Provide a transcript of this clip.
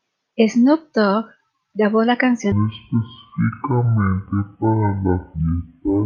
Snoop Dogg grabó la canción específicamente para la fiesta